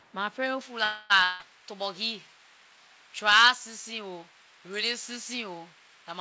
My favorite food dah tuborgee- dry season ooo, raining season ooo, dah my favorite food